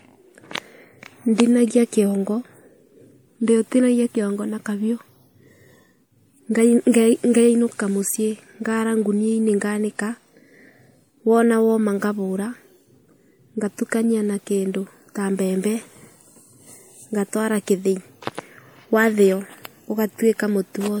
Ndinagia kĩongo, ndĩũtinagia kĩongo na kabiũ, ngainũka mũciĩ ngara ngũnia-inĩ nganĩka. Wona woma ngabũra ngatukania na kĩndũ ta mbembe ngatwara kĩthĩi wathĩywo ũgatuĩka mũtu wa